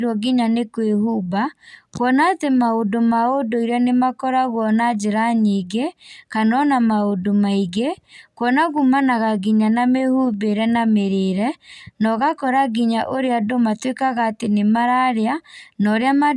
nginya nĩ kwĩhumba, kuona atĩ maũndũ maũndũire nĩmakoragwo na njĩra nyingĩ, kana ona maũndũ maingĩ, kuona kumanaga nginya na mĩhumbĩre na mĩrĩre, na ũgakora nginya ũrĩa andũ matuĩkaga atĩ nĩmararĩaa, na ũrĩa andũ